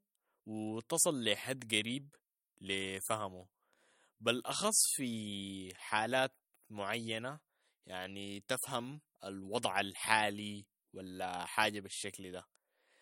و تصل لحد قريب لي فهمو بلاخص في حالات معينة يعني تفهم الوضع الحالي ولا حاجة بالشكل ده.